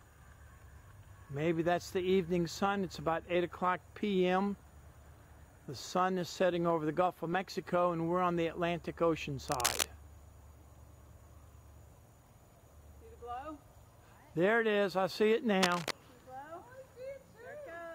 Maybe that's the evening sun. It's about 8 o'clock p.m. The sun is setting over the Gulf of Mexico, and we're on the Atlantic Ocean side. See the glow? There it is. I see it now. glow? Oh, I see it There it